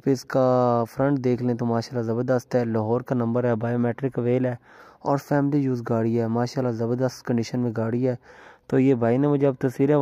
اس کا فرنٹ دیکھ لیں تو ماشاءاللہ زبدست زبردست ہے لاہور کا نمبر ہے بائیو میٹرک ویل ہے اور فیملی یوز گاڑی ہے ماشاءاللہ زبدست زبردست کنڈیشن میں گاڑی ہے تو یہ بھائی نے مجھے اب تصویریں